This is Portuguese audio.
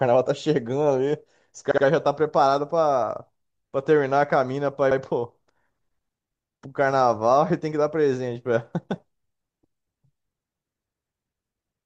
carnaval tá chegando ali. Os caras já tá preparado pra, pra terminar a caminha pra ir pro, pro carnaval e tem que dar presente pra ela.